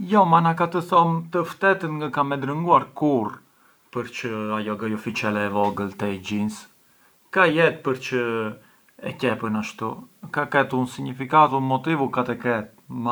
Jo ma na ka të thom të ftetën ngë kam e drënguar kurrë, përçë ë ajo gajofiçele e vogël te i jeans, ka jetë përçë e qepën ashtu, ka ketë un significatu e motivu ka t’e ket, ma